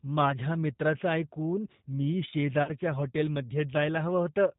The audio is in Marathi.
माझ्या मित्राचं ऐकून मी शेजारच्या हॉटेलमध्येच जायला हवं होतं.